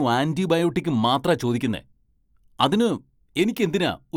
Antibiotic മാത്രാ ചോദിക്കുന്നേ! അതിനു എനിക്ക് എന്തിനാ